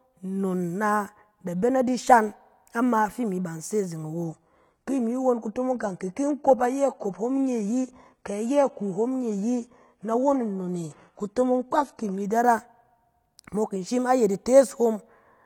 nnon na na bɛ na di shan, ama fi ba in se azeng awo. Ki imi won kutomong kang, kɛ kin kop, ayɛ ikop hom nye ayi, kɛ ayɛ iku hom nye ayi, na won nnon e kutomong kpaf fi imi da ra. Mok in shim ayɛt itees hom,